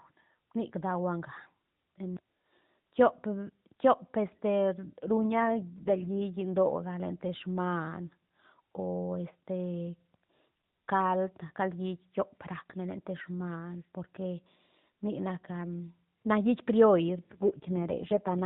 lone nic da hua nga tiop- tiop este ruña bel hiit llindóga len te smaan o este cald- cald hiit tiop racne len te smaan porque nic nac na hiit crioll guitk ne re sheta